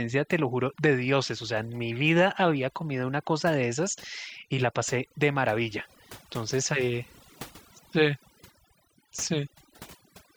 te lo juro, de dioses. O sea, en mi vida había comido una cosa de esas y la pasé de maravilla. Entonces, eh, Sí, sí.